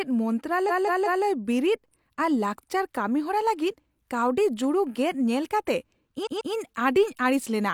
ᱢᱚᱱᱛᱨᱟᱞᱚᱭ ᱵᱤᱨᱤᱫ ᱟᱨ ᱞᱟᱠᱪᱟᱨ ᱠᱟᱹᱢᱤ ᱦᱚᱨᱟ ᱞᱟᱹᱜᱤᱫ ᱠᱟᱹᱣᱰᱤ ᱡᱩᱲᱩ ᱜᱮᱫ ᱧᱮᱞ ᱠᱟᱛᱮ ᱤᱧ ᱟᱹᱰᱤᱧ ᱟᱹᱲᱤᱥ ᱞᱮᱱᱟ